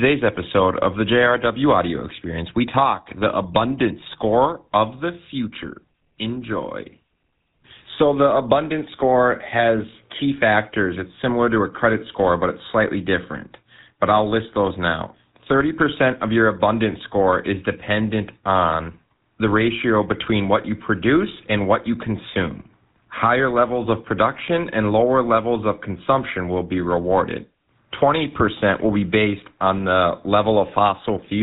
today's episode of the JRW Audio Experience, we talk the abundant score of the future. Enjoy. So, the abundant score has key factors. It's similar to a credit score, but it's slightly different. But I'll list those now. 30% of your abundant score is dependent on the ratio between what you produce and what you consume. Higher levels of production and lower levels of consumption will be rewarded. 20% will be based on the level of fossil